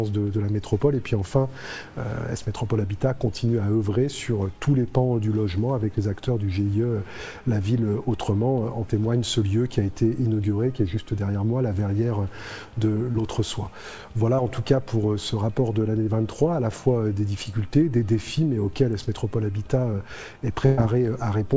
de, la métropole. Et puis enfin, S Métropole Habitat continue à œuvrer sur tous les pans du logement avec les acteurs du GIE La Ville Autrement. En témoigne ce lieu qui a été inauguré, qui est juste derrière moi, la verrière de l'autre soi. Voilà en tout cas pour ce rapport de l'année 23, à la fois euh, des difficultés, des défis, mais auxquels S Métropole Habitat euh, est préparé euh, à répondre.